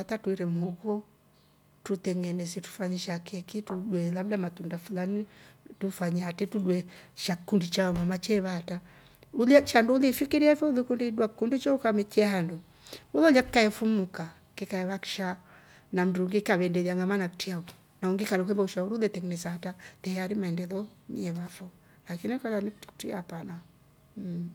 hata tire muhoko trutengenese trufanye sha keki, trudue labda matunda fulani, trudue sha kikundi cha vamama cheva ata, shandu uri fikilia ife ikundi idua kikundi cho ukamekya handu we loliya kikae fumuka kikae vakishaa na mndu u ngi kavendelia ng'ama na kitriao na mwingi ka vekoriya na ungi kanekoliya ushauri tengenesa hata teyari maendeleo eva fo lakini koliya ni kutii hapana.